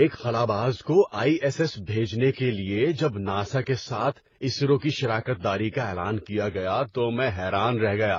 ایک خلاباز کو آئی ایس ایس بھیجنے کے لیے جب ناسا کے ساتھ اسرو کی شراکت داری کا اعلان کیا گیا تو میں حیران رہ گیا!